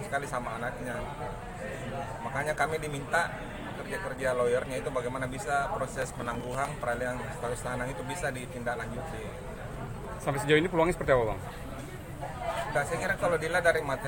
sekali sama anaknya makanya kami diminta kerja-kerja lawyernya itu bagaimana bisa proses penangguhan peralihan status tahanan itu bisa ditindaklanjuti sampai sejauh ini peluangnya seperti apa bang? Nah, saya kira kalau dilihat dari